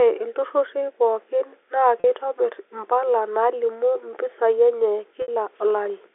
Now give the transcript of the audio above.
ilturruri pookin naa keitobirr mpala naalimu mpisai enye kila olari.